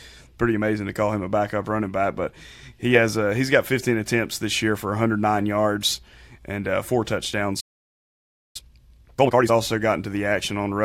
pretty amazing to call him a backup running back, but he has uh, he's got 15 attempts this year for 109 yards and uh, four touchdowns. Cole McCarty's also gotten to the action on